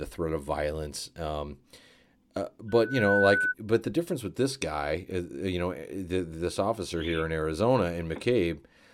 threat of violence. Um, uh, but you know, like, but the difference with this guy, uh, you know, this officer here in Arizona in McCabe,